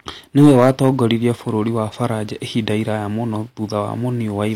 Nĩwe watongoririe bũrũri wa Faranja ihinda iraya mũno thutha wa Muniu